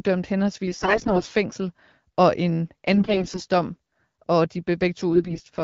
idømt henholdsvis 16 års fængsel og en anbringelsesdom, og de blev begge to udvist for